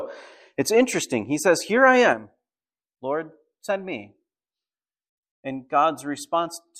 it's interesting. He says, Here I am. Lord, send me. And God's response